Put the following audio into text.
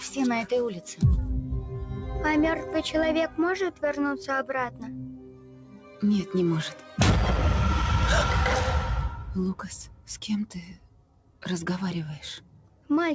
все на этой улице. А мертвый человек может вернуться обратно? Нет, не может. Лукас, с кем ты разговариваешь? Мальчик